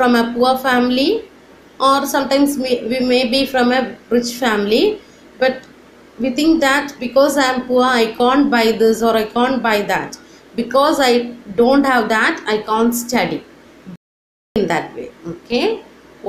from a poor family or sometimes we, we may be from a rich family but we think that because I am poor, I can't buy this or I can't buy that. Because I don't have that, I can't study. in that way. Okay?